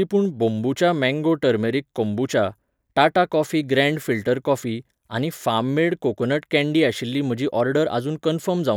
पूण बोंबुचा mango turmeric kombucha, Tata coffee grand filter coffee आनी फार्म मेड कोकोनट कँडी आशिल्ली म्हजी ऑर्डर अजून कन्फर्म जावंक